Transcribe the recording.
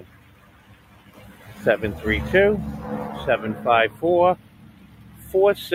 732 754